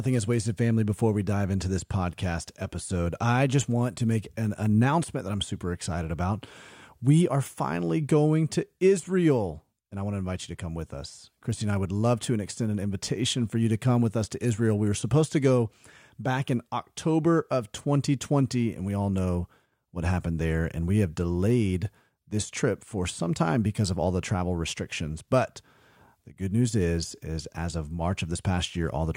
nothing is wasted, family. Before we dive into this podcast episode, I just want to make an announcement that I'm super excited about. We are finally going to Israel, and I want to invite you to come with us. Christy and I would love to and extend an invitation for you to come with us to Israel. We were supposed to go back in October of 2020, and we all know what happened there. And we have delayed this trip for some time because of all the travel restrictions. But the good news is is as of March of this past year, all the